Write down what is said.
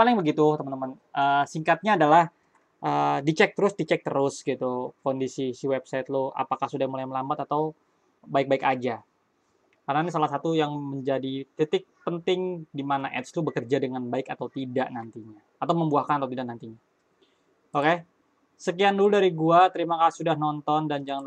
paling begitu teman-teman uh, singkatnya adalah uh, dicek terus dicek terus gitu kondisi si website lo apakah sudah mulai melambat atau baik-baik aja karena ini salah satu yang menjadi titik penting di mana ads itu bekerja dengan baik atau tidak nantinya atau membuahkan atau tidak nantinya oke Sekian dulu dari gua. Terima kasih sudah nonton dan jangan